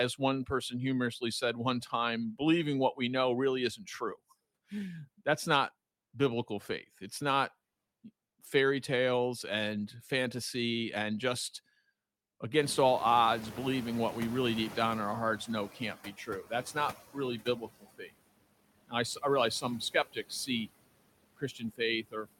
as one person humorously said one time believing what we know really isn't true that's not biblical faith it's not fairy tales and fantasy and just against all odds, believing what we really deep down in our hearts know can't be true. That's not really biblical faith. Now, I, I realize some skeptics see Christian faith or faith